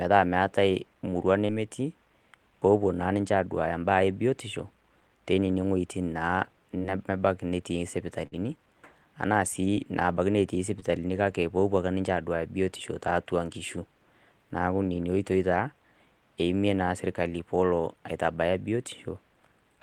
naa meetae murua nemetii popuo naa ninche aduaya mbaa e biotisho tenene ng'ueitin naa nemebaki netii isipitalini anaa sii ana abaki netii ispitalini kake popuo ake ninche aduaya biotisho tatua nkishu naku nenia oitoi taa eimie naasirkali poolo aitabaya biotisho